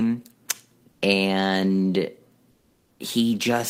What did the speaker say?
And he